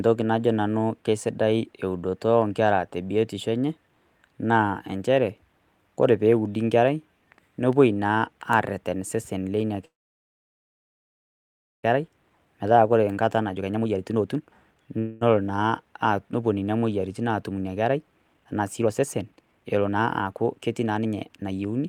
entoki nanu kesidai eudoto oo nkere tebiotisho enye naa inchere koree pee eudi enkerai nepuo naa arereten isesen lina kerai metaa ore enkata najo kenya imoyiaritin ayetu nelo naa nepuo nena moyiaritin aaatum ina kerai enaa sii ilo sesen elo naa aku ketii naa ninye nayieuni